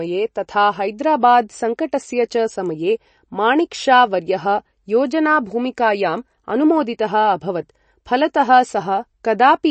समये तथा हैदराबाद् सङ्कटस्य च समये माणिक् शा वर्यः योजना भूमिकायाम् अनुमोदितः अभवत्, फलतः सः कदापि